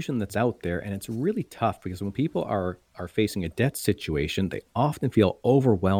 that's out there and it's really tough because when people are are facing a debt situation they often feel overwhelmed